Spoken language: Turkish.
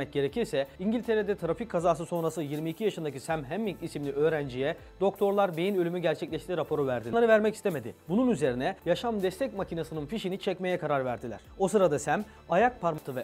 gerekirse İngiltere'de trafik kazası sonrası 22 yaşındaki Sam Hemming isimli öğrenciye doktorlar beyin ölümü gerçekleşti raporu verdiler. organları vermek istemedi. Bunun üzerine yaşam destek makinesinin fişini çekmeye karar verdiler. O sırada Sam ayak parmaklarını oynattı ve